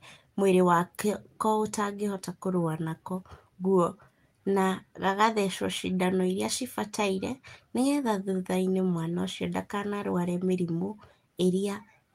mwĩrĩ wako ũtangĩhota kũrũa nako naguo, na gagathecwo cindano iria cibataire, nĩgetha thutha-inĩ mwana ũcio ndakanarware mĩrimũ ĩrĩa